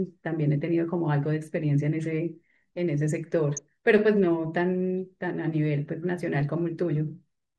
También he tenido como algo de experiencia en ese, en ese sector, pero pues no tan, tan a nivel pues nacional como el tuyo.